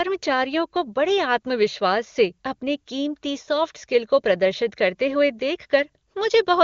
कर्मचारियों को बड़े आत्मविश्वास से अपने कीमती सॉफ्ट स्किल को प्रदर्शित करते हुए देख कर मुझे बहुत